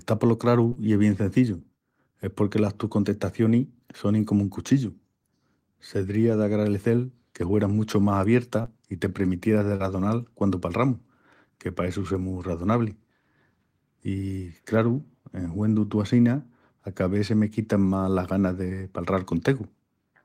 está polo craru i es bien cenzillu. Es porque las tus contestacionis sonin comu un cuchillu. Sedría d'agralecel que hueras muchu más abierta i te premitieras de razonal quandu palramus que pa essu semus razonablis. I, craru, en huendu tú assina, a ca vés se me quitan más las ganas de palral con tegu.